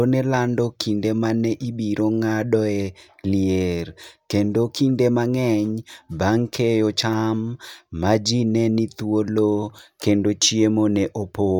ne lando kinde mane ibiro ng'adoe lier, kendo kinde mang'any bang' keyo cham ma ji ne ni thuolo kendo chiemo ne opong'.